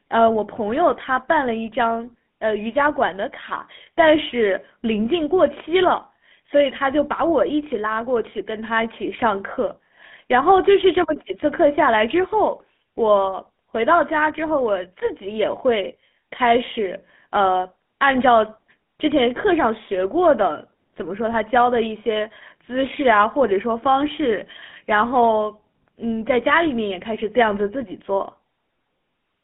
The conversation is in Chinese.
呃，我朋友他办了一张呃瑜伽馆的卡，但是临近过期了，所以他就把我一起拉过去，跟他一起上课，然后就是这么几次课下来之后。我回到家之后，我自己也会开始呃，按照之前课上学过的，怎么说他教的一些姿势啊，或者说方式，然后嗯，在家里面也开始这样子自己做。